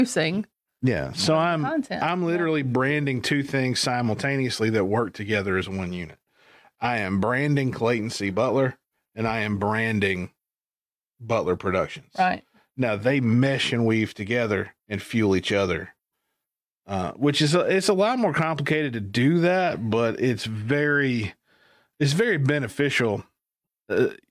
producing. Yeah. So I'm content. I'm literally yeah. branding two things simultaneously that work together as one unit. I am branding Clayton C. Butler and I am branding Butler Productions. Right. Now they mesh and weave together and fuel each other uh, which is it's a lot more complicated to do that, but it's very it's very beneficial uh,